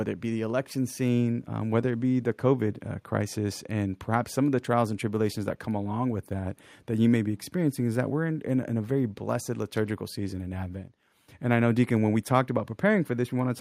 whether it be the election scene, um, whether it be the COVID uh, crisis, and perhaps some of the trials and tribulations that come along with that that you may be experiencing, is that we're in, in, in a very blessed liturgical season in Advent. And I know, Deacon, when we talked about preparing for this, we want to